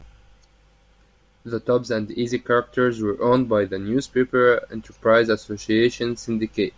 The Tubbs and Easy characters were owned by the Newspaper Enterprise Association syndicate.